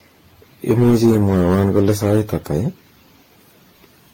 imuche imwowon kole sait ata ii